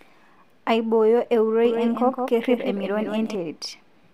Aiboyo euroi enkop kerip emiron enterit.